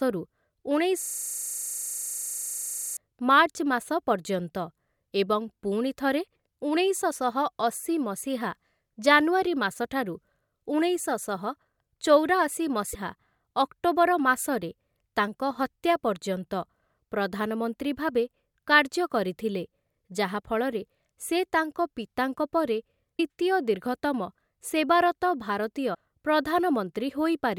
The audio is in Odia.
ମାସରୁ ଉଣେଇଶଶହ ମାର୍ଚ୍ଚ ମାସ ପର୍ଯ୍ୟନ୍ତ ଏବଂ ପୁଣି ଥରେ ଉଣେଇଶଶହ ଅଶି ମସିହା ଜାନୁଆରୀ ମାସଠାରୁ ଉଣେଇଶଶହ ଚଉରାଶି ମସିହା ଅକ୍ଟୋବର ମାସରେ ତାଙ୍କ ହତ୍ୟା ପର୍ଯ୍ୟନ୍ତ ପ୍ରଧାନମନ୍ତ୍ରୀ ଭାବେ କାର୍ଯ୍ୟ କରିଥିଲେ, ଯାହାଫଳରେ ସେ ତାଙ୍କ ପିତାଙ୍କ ପରେ ଦ୍ୱିତୀୟ ଦୀର୍ଘତମ ସେବାରତ ଭାରତୀୟ ପ୍ରଧାନମନ୍ତ୍ରୀ ହୋଇ